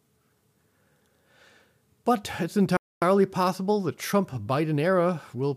But it's entirely possible the Trump Biden era will